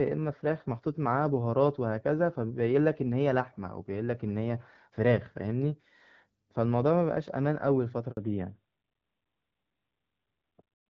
يا إما فراخ محطوط معاها بهارات وهكذا فبيبين لك إن هي لحمة أو بيبين لك إن هي فراخ فاهمني فالموضوع ما بقاش أمان أوي الفترة دي يعني